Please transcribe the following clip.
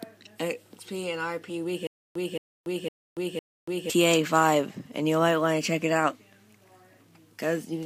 XP and RP weekend GTA 5, and you might want to check it out. Because you